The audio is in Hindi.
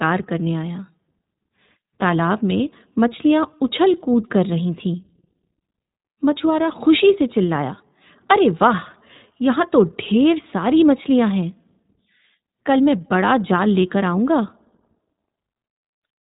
शिकार करने आया तालाब में मछलियां उछल कूद कर रही थीं। मछुआरा खुशी से चिल्लाया अरे वाह यहां तो ढेर सारी मछलियां हैं कल मैं बड़ा जाल लेकर आऊंगा